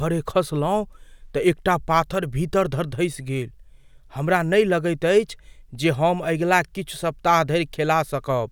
भरे खसलहुँ तँ एकटा पाथर भीतर धरि धँसि गेल। हमरा नहि लगैत अछि जे हम अगिला किछु सप्ताह धरि खेला सकब।